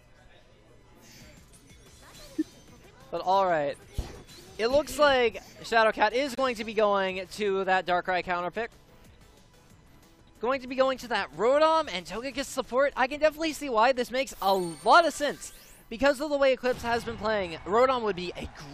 But all right. It looks like Shadowcat is going to be going to that Darkrai counter pick. Going to be going to that Rotom and Togekiss support. I can definitely see why this makes a lot of sense because of the way Eclipse has been playing, Rodon would be a